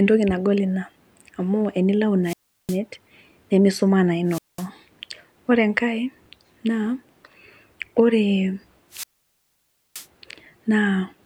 neitoki nagol ina amu tenilau ina interet nemisim naa ina ore enkae naa ore